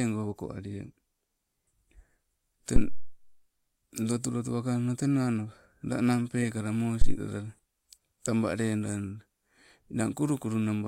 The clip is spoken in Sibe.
tego woko alie. Teng, lotulotu wakammo tee nano, laa nang pekala misolalala. Taba leduainang kulukulu naba